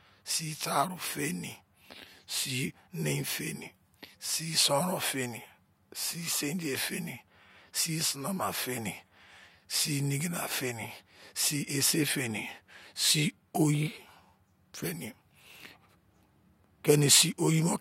sii taarụ-feni, sii nein-feni, sii sọnrọn-feni, sii sindiye-feni, sii sọnọma-feni, sii nigina-feni, sii ise-feni, sii oyi-feni, sii